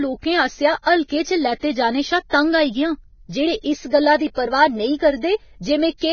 लोकें आसेआ हल्के च लैते जाने शा तंग आई गेआं जेह्ड़े इस गल्ला दी परवाह् नेईं करदे जे में केह्